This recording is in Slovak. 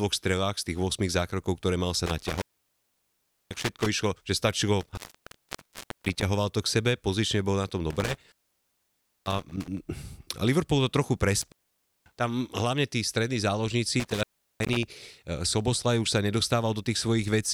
dvoch strelách z tých 8 zákrokov, ktoré mal sa išlo, že stačilo priťahoval to k sebe, pozične bol na tom mm, Liverpool to trochu prespal, Tam hlavne tí strední záložníci, E, Soboslaj už sa nedostával do tých svojich vecí,